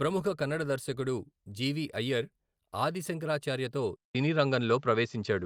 ప్రముఖ కన్నడ దర్శకుడు జీ.వీ.అయ్యర్, ఆది శంకరాచార్యతో సినీ రంగంలో ప్రవేశించాడు.